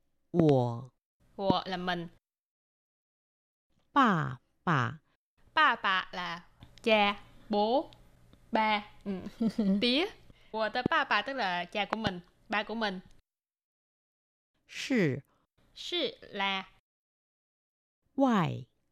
我 là mình. 爸爸 là cha, bố, ba, ừ. tía. Của tức là cha của mình, ba của mình. 是是 là 外